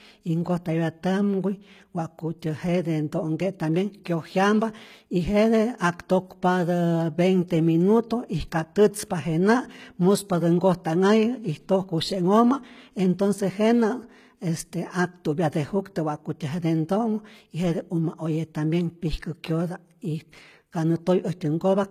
y kojtapyatä tämkuy wa'kutyä jete to'nhke', tambien kyoj jyampa y jete ak tokpatä veinte minuto y ka tätzpa je nä' muspatä nkojta'nhäyä y tojkusye'nhojmä entonce jenä' este aktu'pyatä je juktä, ja'kutyä jete' nto'nhu y jete uma oye tambien pijkäkyota y ka nä toy äjtyä nkopa'k